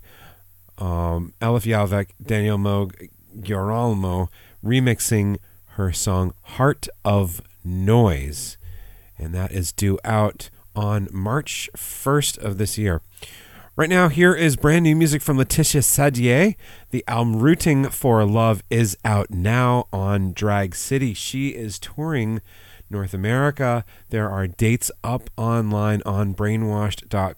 um, Elif Daniel Moog, Girolamo remixing her song Heart of Noise. And that is due out on March 1st of this year. Right now, here is brand new music from Laetitia Sadier. The album Rooting for Love is out now on Drag City. She is touring North America. There are dates up online on brainwashed.com.